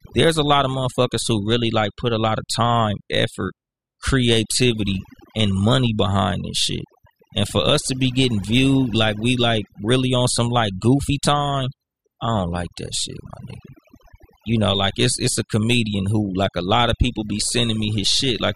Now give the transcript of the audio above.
there's a lot of motherfuckers who really like put a lot of time, effort, creativity, and money behind this shit. And for us to be getting viewed like we like really on some like goofy time, I don't like that shit, my nigga. You know, like it's it's a comedian who like a lot of people be sending me his shit. Like